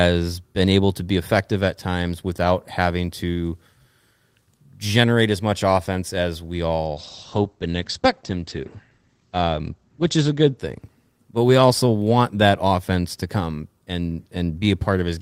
has been able to be effective at times without having to generate as much offense as we all hope and expect him to, um, which is a good thing but we also want that offense to come and and be a part of his